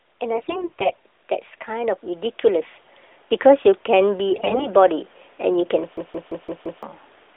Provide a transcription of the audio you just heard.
and I think that that's kind of ridiculous because you can be anybody and you can find